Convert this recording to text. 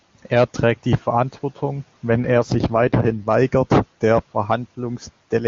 Er trägt die Verantwortung, wenn er sich weiterhin weigert, der Verhandlungsdelegation